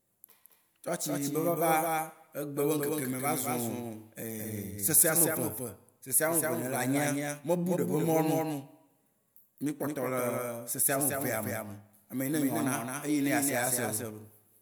Tsɔtsi be vava egbe be ŋkeke me va zũ sese ame ve. Sese ame ve yine le anyia, me bu ɖe be mɔnu oo. Mí kpɔtɔ le sese ame vea me. Ame yine enyo na, eyi ne asea, a se loo.